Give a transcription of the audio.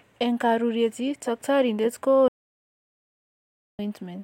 En karuriet, toktooriintet koonu ointments.